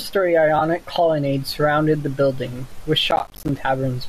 Ionic colonnade surrounded the building, with shops and taverns